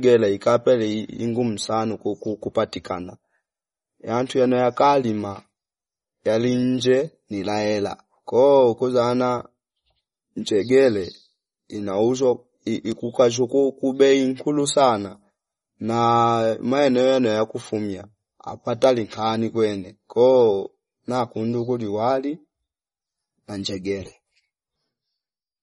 njegere ikapeli ingumu sanu ku- ku- ku- kupatikana yantu yano yakalima yalinje nila ela koo kuzana njegele inauzwa ikukazshwo kuokuo bei nkulu sana na maeneo yano yakufumia apatali nkani kwene koo nakundu kudi wali na njegele